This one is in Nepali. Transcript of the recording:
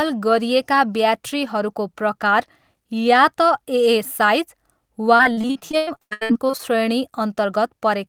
गरिएका ब्याट्रीहरूको प्रकार या त एए साइज वा लिथियम आयनको श्रेणीअन्तर्गत परेका